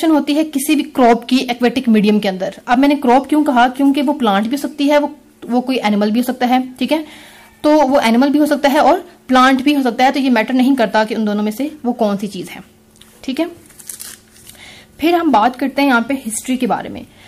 होती है किसी भी क्रॉप की एक्वेटिक मीडियम के अंदर अब मैंने क्रॉप क्यों कहा क्योंकि वो प्लांट भी हो सकती है वो वो कोई एनिमल भी हो सकता है ठीक है तो वो एनिमल भी हो सकता है और प्लांट भी हो सकता है तो ये मैटर नहीं करता कि उन दोनों में से वो कौन सी चीज़ है ठीक है फिर हम बात करते हैं यहाँ पे हिस्ट्री के बारे में